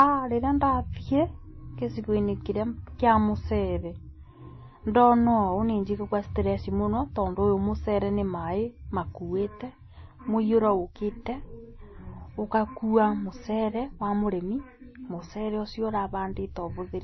Rĩrĩa ndathiĩ gĩcigo-inĩ kiria kĩa mũcere ndona ũũ nĩ njigagua stress mũno tondũ ũyũ mũcere nĩ maĩĩ makuĩte, mũiyũro ũũkĩte ũgakua mũcere wa mũrĩmi, mũcere ũcio ũrabandĩtwo abũthĩrĩte